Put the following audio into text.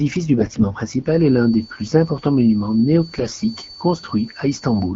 L'édifice du bâtiment principal est l'un des plus importants monuments néoclassiques construit à Istanbul.